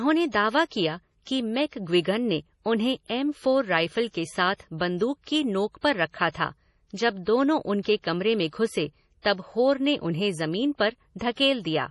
उन्होंने दावा किया कि मैग्विगन ने उन्हें एम फ़ोर राइफ़ल के साथ बंदूक की नोक पर रखा था, जब दोनों उनके कमरे में घुसे तब होर ने उन्हें ज़मीन पर धकेल दिया।